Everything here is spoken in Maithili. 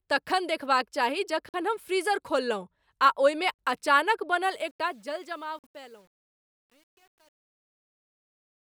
तखन देखबाक चाही जखन हम फ्रीजर खोललहुँ आ ओहिमे अचानक बनल एकटा जल जमाव पएलहुँ। फ्रिजकेँ सर्विसिंगक आवश्यकता